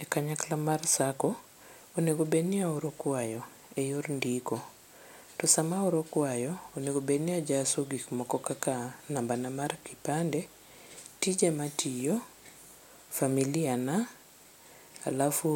e kanyakla mar sacco, onegobedni aoro kwayo e yor ndiko. To sama aoro kwayo, onego bedni ajaso gikmoko kaka nambana mar kipande, tija matiyo, familia na alafu